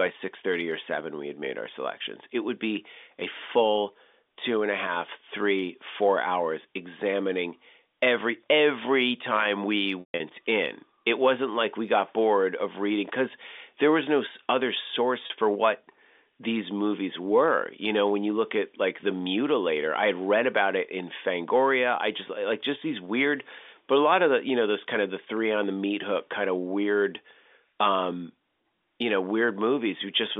by six thirty or seven, we had made our selections. It would be a full two and a half, three, four hours examining every every time we went in. It wasn't like we got bored of reading because there was no other source for what these movies were. You know, when you look at like The Mutilator, I had read about it in Fangoria. I just like just these weird, but a lot of the you know those kind of the three on the meat hook kind of weird um, you know, weird movies We just